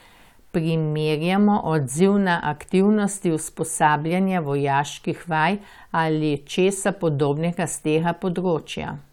Primerjajmo odziv na aktivnosti usposabljanja, vojaških vaj ali česa podobnega s tega področja.